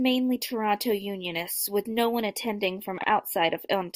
mainly Toronto unionists with no one attending from outside of